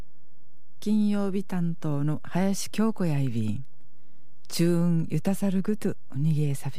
金曜日担当の林京子やいびん中運ゆたさるぐとおにげえさび